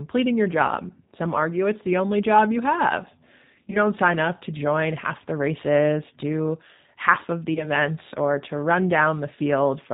completing your job. Some argue it's the only job you have. You don't sign up to join half the races, do half of the events, or to run down the field